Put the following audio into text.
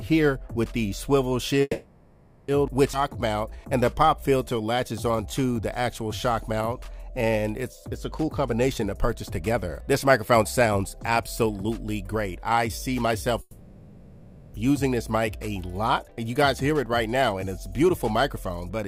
here with the Swift Shield, which shock mount, and the pop filter latches onto the actual shock mount and it's it's a cool combination to purchase together. This microphone sounds absolutely great. I see myself using this mic a lot. You guys hear it right now and it's a beautiful microphone, but